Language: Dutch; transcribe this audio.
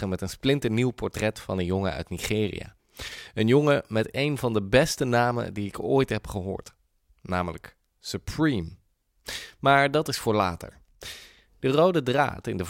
met een splinternieuw portret van een jongen uit Nigeria. Een jongen met een van de beste namen die ik ooit heb gehoord, namelijk Supreme. Maar dat is voor later. De rode draad in de